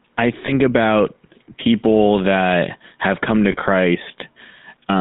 I think about people that have come to Christ